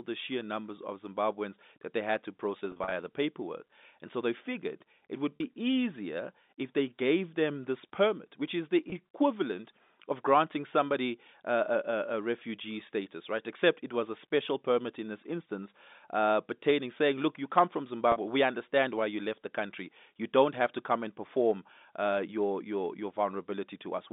the sheer numbers of Zimbabweans that they had to process via the paperwork. And so they figured it would be easier if they gave them this permit, which is the equivalent of granting somebody uh, a, a, refugee status, right? Except it was a special permit in this instance uh, pertaining, saying, look, you come from Zimbabwe. We understand why you left the country. You don't have to come and perform uh, your, your, your vulnerability to us.